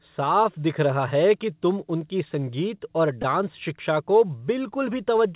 साफ दिख रहा है कि तुम उनकी संगीत और डांस शिक्षा को बिल्कुल भी तवज्जो